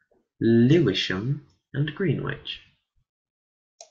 Lewisham and Greenwich.